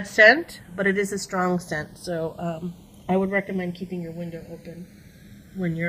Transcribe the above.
scent, but it is a strong scent, so um, I would recommend keeping your window open when